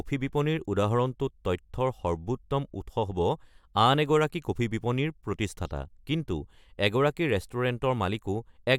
coffee বিপনীৰ উদাহৰণটোত তথ্যৰ সৰ্বোত্তম উৎস হ'ব আন এগৰাকী কফি বিপনীৰ প্ৰতিস্থাতা, কিন্তু এগৰাকী ৰেষ্টুৰেণ্টৰ মালিকো